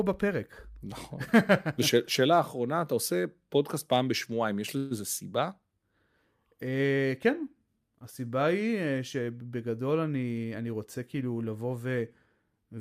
בפרק. נכון. ושאלה אחרונה, אתה עושה פודקאסט פעם בשבועיים, יש לזה סיבה? אה, כן, הסיבה היא אה, שבגדול אני, אני רוצה כאילו לבוא ו...